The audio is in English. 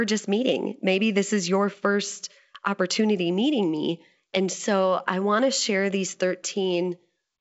just meeting. Maybe this is your first opportunity meeting me, and so I want to share these 13